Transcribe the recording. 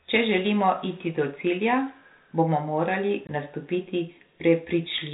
Če želimo iti do cilja, bomo morali nastopiti prepričljiveje.